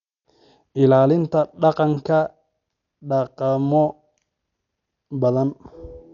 Ilaalinta Dhaqanka Dhaqamo badan.